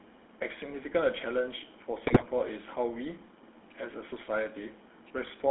as significant a challenge for Singapore is how we as a society respond